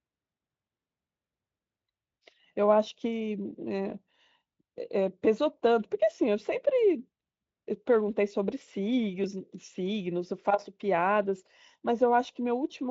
Eu acho que é, é, pesou tanto, porque assim, eu sempre perguntei sobre signos, signos, eu faço piadas, mas eu acho que meu último